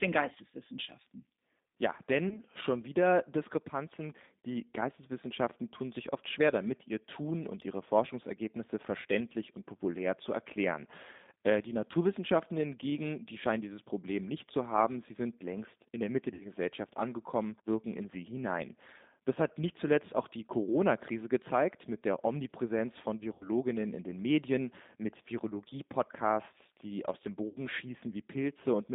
den Geisteswissenschaften. Ja, denn schon wieder Diskrepanzen. Die Geisteswissenschaften tun sich oft schwer damit, ihr Tun und ihre Forschungsergebnisse verständlich und populär zu erklären. Äh, die Naturwissenschaften hingegen, die scheinen dieses Problem nicht zu haben. Sie sind längst in der Mitte Gesellschaft angekommen, wirken in sie hinein. Das hat nicht zuletzt auch die Corona-Krise gezeigt, mit der Omnipräsenz von Virologinnen in den Medien, mit Virologie-Podcasts, die aus dem Boden schießen wie Pilze und